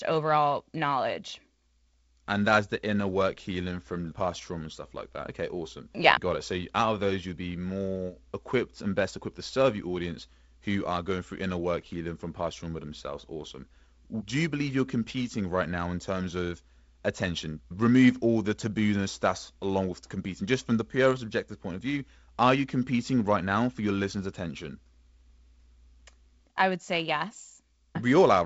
overall knowledge. And that's the inner work healing from past trauma and stuff like that. Okay, awesome. Yeah. Got it. So, out of those, you would be more equipped and best equipped to serve your audience who are going through inner work healing from past trauma themselves. Awesome. Do you believe you're competing right now in terms of attention. Remove all the tabooness that's along with competing. Just from the pure objective point of view, are you competing right now for your listeners' attention? I would say yes. We all are,